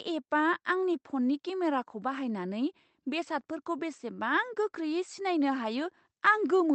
एपआ आंनि फननि केमेराखौ बाहायनानै बेसादफोरखौ बेसेबां गोख्रैयै सिनायनो हायो, आं